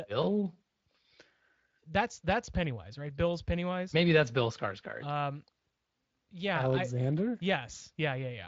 Bill that's that's Pennywise, right? Bill's Pennywise. Maybe that's Bill Skarsgård. Um, yeah, Alexander. I, yes, yeah, yeah,